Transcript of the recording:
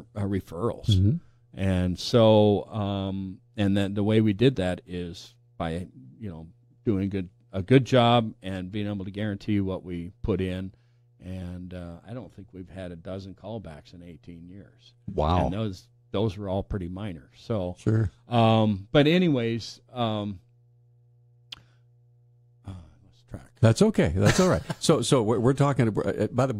uh, referrals. Mm-hmm. And so, um, and then the way we did that is by, you know, doing good a good job and being able to guarantee what we put in. And uh, I don't think we've had a dozen callbacks in 18 years. Wow. And those those were all pretty minor. So sure. Um, but anyways, um, uh, track. That's okay. That's all right. so so we're, we're talking. About, uh, by the